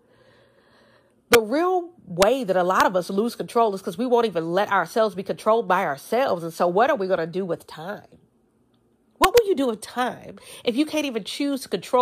the real way that a lot of us lose control is because we won't even let ourselves be controlled by ourselves. And so, what are we going to do with time? What will you do with time if you can't even choose to control